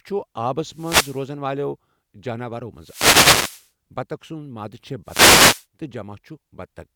چھُ آبس منز روزَن والیٚو جاناوارو منٛزٕ اکھ ۔ بَطَخ سُند مادٕ چھےٚ بَطٕچ تہٕ جَمَع چھُ بَطَخ